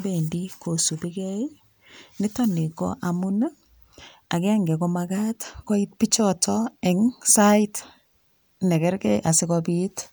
kobendi kosubikei nitoni ko amun agenge komakat koit pichoto eng sait negergei asikobit